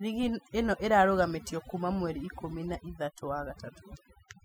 Rigi ĩno ĩrarũgamĩtio kuuma mweri ikũmi na ithatũ wa-gatatũ